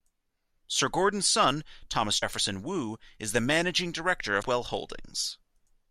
Sir Gordon's son, Thomas Jefferson Wu, is the managing director of Hopewell Holdings.